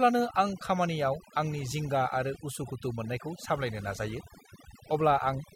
जेब्लानो आं खामानियाव आंनि जिंगा आरो उसु-खुथु मोन्नायखौ सामलायनो नाजायो, अब्ला आं